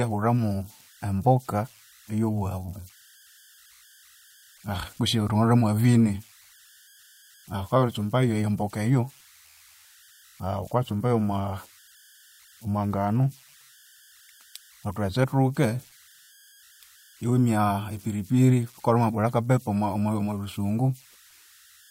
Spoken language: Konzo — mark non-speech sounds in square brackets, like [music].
iwukendyahulhamu emboka eyobwabu [hesitation] kwesi twamahulha mwa vini. [hesitation] wukabya wabiritsumbayu emboka eyo [hesitation] wukatsumba yomwa yomwanganu nothughetse thuke, iwimya epiripiri bakahulhamu eblack paper omwalhusungu then